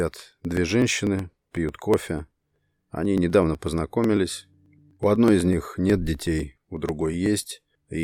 сидят две женщины, пьют кофе. Они недавно познакомились. У одной из них нет детей, у другой есть, и